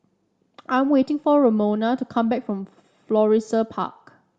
I'm waiting for Ramona to come back from Florissa Park